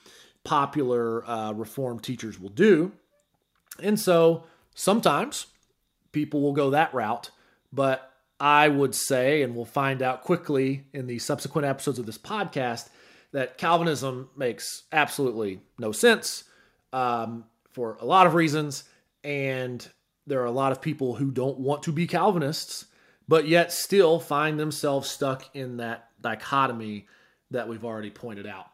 popular uh, reformed teachers will do and so sometimes people will go that route. But I would say, and we'll find out quickly in the subsequent episodes of this podcast, that Calvinism makes absolutely no sense um, for a lot of reasons. And there are a lot of people who don't want to be Calvinists, but yet still find themselves stuck in that dichotomy that we've already pointed out.